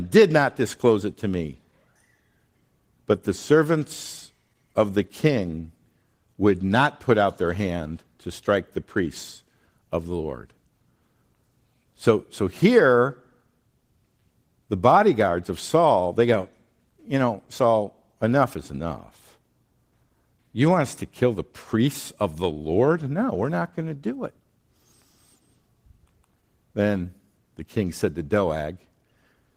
did not disclose it to me. But the servants of the king would not put out their hand to strike the priests of the Lord. So, so here, the bodyguards of Saul, they go, You know, Saul, enough is enough. You want us to kill the priests of the Lord? No, we're not going to do it. Then the king said to Doeg,